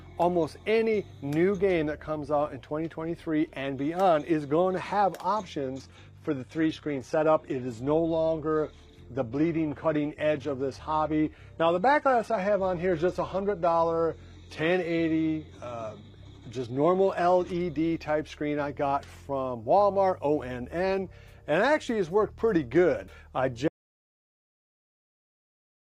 almost any new game that comes out in 2023 and beyond is going to have options for the three screen setup. It is no longer the bleeding cutting edge of this hobby. Now the back glass I have on here is just a $100 1080 uh, just normal LED type screen I got from Walmart, ONN, and actually has worked pretty good. I jacked